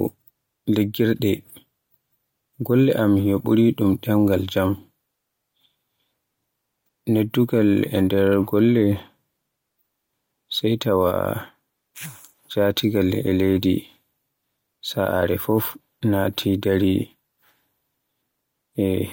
"Liggirde" golle am yo ɓuri ɗum ɗemngal jam, neddungal e ndeer golle — sey tawii njaatigi e leydi, saare fuu naɗii dari e